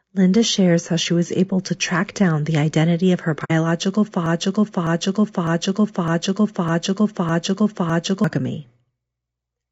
Linda shares how she was able to track down the identity of her biological father endogamy.